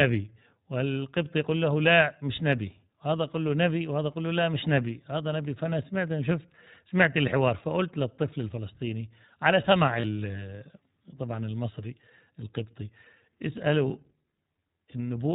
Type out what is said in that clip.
نبي والقبطي يقول له لا مش نبي هذا يقول له نبي وهذا يقول له لا مش نبي هذا نبي فانا سمعت شفت سمعت الحوار فقلت للطفل الفلسطيني على سمع طبعا المصري القبطي اساله النبوءة